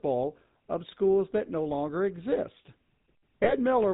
football of schools that no longer exist. Ed Miller